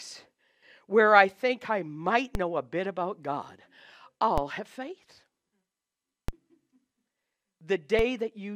where I think I might know a bit about God, I'll have faith. The day that you